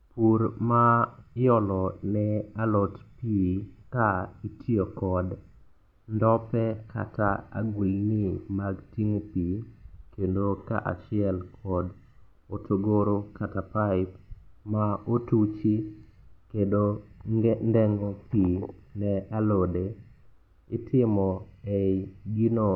Pur ma iolone alot pi ka itiyo kod ndope kata agulni mag ting'o pi kendo kaachiel kod hotogoro kata pipe ma otuchi kendo ndengo pi ne alode itimo e i gino